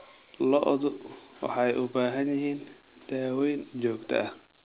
Lo'du waxay u baahan yihiin daaweyn joogto ah.